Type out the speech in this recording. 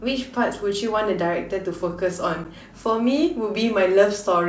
which parts would you want the director to focus on for me would be my love story